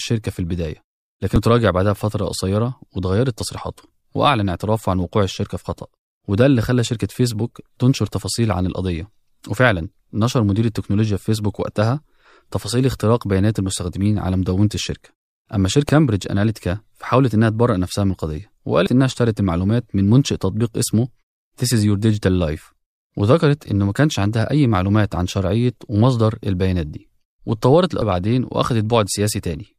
الشركة في البداية لكنه تراجع بعدها بفترة قصيرة وتغيرت تصريحاته وأعلن اعترافه عن وقوع الشركة في خطأ وده اللي خلى شركة فيسبوك تنشر تفاصيل عن القضية وفعلا نشر مدير التكنولوجيا في فيسبوك وقتها تفاصيل اختراق بيانات المستخدمين على مدونة الشركة أما شركة كامبريدج أناليتيكا فحاولت إنها تبرأ نفسها من القضية وقالت إنها اشترت المعلومات من منشئ تطبيق اسمه This is your digital life وذكرت إنه ما كانش عندها أي معلومات عن شرعية ومصدر البيانات دي واتطورت بعدين وأخدت بعد سياسي تاني